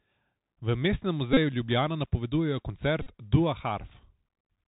V Mestnem muzeju Ljubljana napovedujejo koncert dua harf.